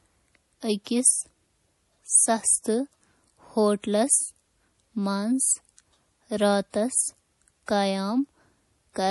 زَن پریمیم ہوٹلَس منٛز أکِس رٲژ ہُنٛد قۭمَت ہٮ۪کہِ